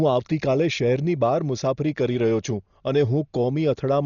આવતીકાલે શહેરની બહાર મુસાફરી કરી રહ્યો છું અને હું કોમી અથડામણો